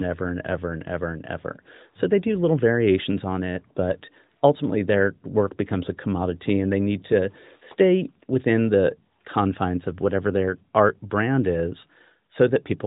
ever and ever and ever and ever. So they do little variations on it, but ultimately their work becomes a commodity and they need to stay within the confines of whatever their art brand is so that people